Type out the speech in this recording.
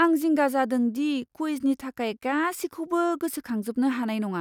आं जिंगा जादों दि क्वुइजनि थाखाय गासिखौबो गोसोखांजोबनो हानाय नङा।